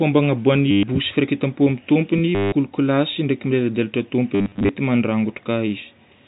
Fomba agnaboahan'ny bosy firaiketam-po amin'ny tompony: mikolokolasy ndraiky mileladelatra tompony. Mety mandrangotro koa izy.